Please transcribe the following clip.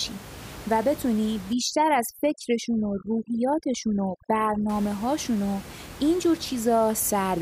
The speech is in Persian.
بشی و بتونی بیشتر از فکرشون و روحیاتشون و برنامه هاشون و اینجور چیزا سر